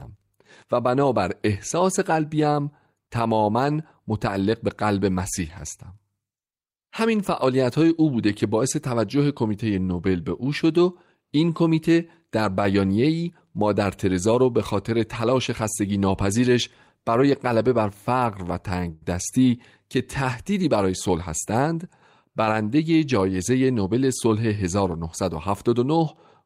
و بنابر احساس قلبیم تماما متعلق به قلب مسیح هستم همین فعالیت او بوده که باعث توجه کمیته نوبل به او شد و این کمیته در بیانیه‌ای مادر ترزا رو به خاطر تلاش خستگی ناپذیرش برای غلبه بر فقر و تنگ دستی که تهدیدی برای صلح هستند برنده جایزه نوبل صلح 1979